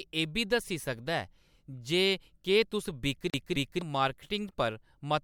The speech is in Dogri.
एह्‌‌ बी दस्सी सकदा ऐ जे केह्‌‌ तुस बिक्करी मार्केटिंग पर